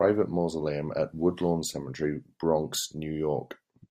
private mausoleum at Woodlawn Cemetery, Bronx, New York.